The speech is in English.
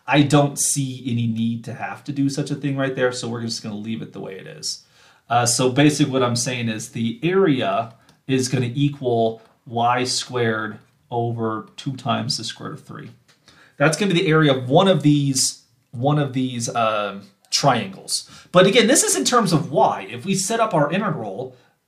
I don't see any need to have to do such a thing right there, so we're just going to leave it the way it is. Uh, so basically what I'm saying is the area is going to equal y squared over 2 times the square root of 3. That's going to be the area of one of these one of these uh, triangles. But again, this is in terms of y. If we set up our integral,